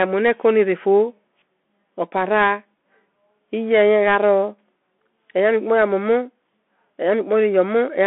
muenekoni refo opara iye yan ghi gharor eyan miu kpon ya muo mon eya miu kpon reyor mor eyan